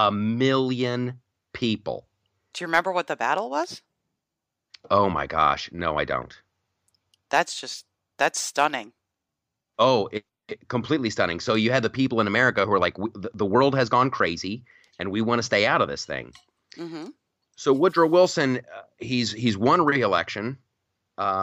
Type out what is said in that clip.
million people. Do you remember what the battle was? Oh my gosh, no, I don't. That's just that's stunning. Oh, it, it, completely stunning. So you had the people in America who are like, the world has gone crazy, and we want to stay out of this thing. Mm-hmm. So Woodrow Wilson, uh, he's he's won re-election,